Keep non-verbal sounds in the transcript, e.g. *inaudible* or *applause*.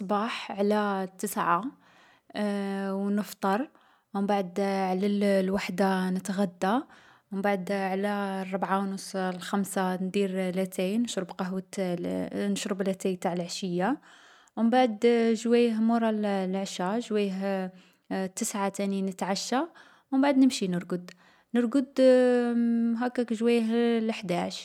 الصباح على التسعة، *hesitation* و نفطر. ومبعد على الـ الوحدة نتغدا، و مبعد على الربعة و نص الخمسة ندير لاتاي، نشرب قهوة الـ نشرب لاتاي تاع لعشية. و مبعد جوايه مورا الـ العشا، جوايه *hesitation* التسعة تاني نتعشا، و مبعد نمشي نرقد. نرقد *hesitation* هاكاك جوايه لحداعش.